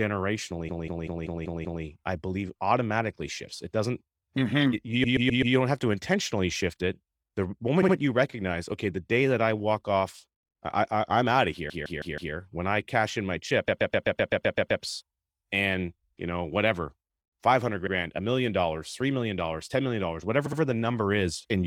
intergenerationally, I believe automatically shifts. It doesn't, mm-hmm. you don't have to intentionally shift it. The moment you recognize, okay, the day that I walk off, I, I, am out of here when I cash in my chips and, you know, whatever, 500 grand, a million dollars, $3 million, $10 million, whatever the number is in